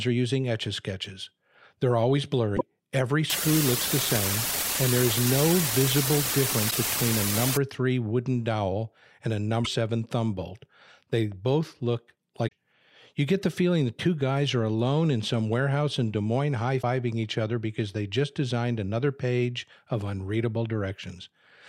are using etch a sketches. They're always blurry, Every screw looks the same, and there is no visible difference between a number three wooden dowel and a number seven thumb bolt. They both look like You get the feeling the two guys are alone in some warehouse in Des Moines high fiving each other because they just designed another page of unreadable directions.